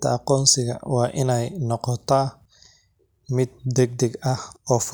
aqoonsigu waa inay noqotaa mid degdeg ah oo